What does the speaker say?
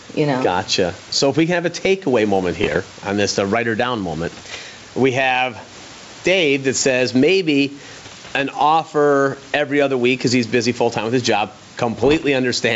You know. Gotcha. So if we can have a takeaway moment here on this, the writer down moment, we have Dave that says maybe an offer every other week because he's busy full time with his job. Completely understand.